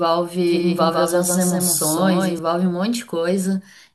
envolve, envolve as nossas emoções, envolve um monte de coisa.